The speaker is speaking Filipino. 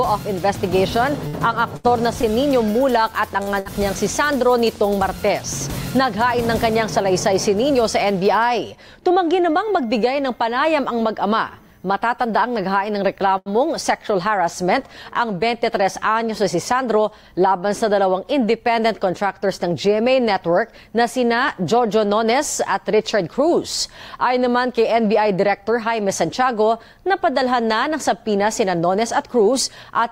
of Investigation ang aktor na si Nino Mulak at ang anak niyang si Sandro nitong Martes. Naghain ng kanyang salaysay si Nino sa NBI. Tumanggi namang magbigay ng panayam ang mag-ama. Matatanda ang naghain ng reklamong sexual harassment ang 23 anyos na si Sandro laban sa dalawang independent contractors ng GMA Network na sina Giorgio Nones at Richard Cruz. Ay naman kay NBI Director Jaime Santiago, napadalhan na ng sapina sina Nones at Cruz at